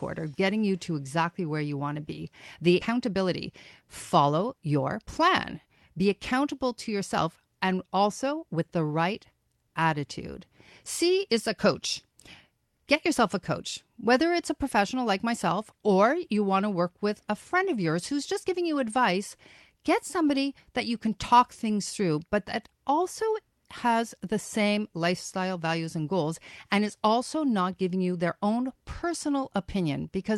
quarter, getting you to exactly where you want to be. The accountability. Follow your plan. Be accountable to yourself and also with the right attitude. C is a coach. Get yourself a coach, whether it's a professional like myself or you want to work with a friend of yours who's just giving you advice. Get somebody that you can talk things through, but that also has the same lifestyle values and goals and is also not giving you their own personal opinion because